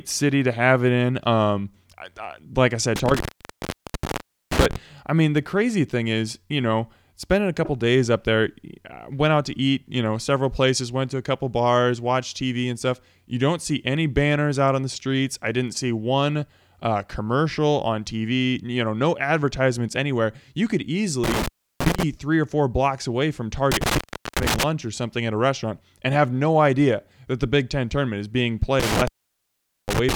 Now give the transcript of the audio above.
city to have it in. Um, I, like I said, I mean, the crazy thing is, you know, spending a couple days up there, uh, went out to eat, you know, several places, went to a couple bars, watched TV and stuff. You don't see any banners out on the streets. I didn't see one uh, commercial on TV, you know, no advertisements anywhere. You could easily be three or four blocks away from Target lunch or something at a restaurant and have no idea that the Big Ten tournament is being played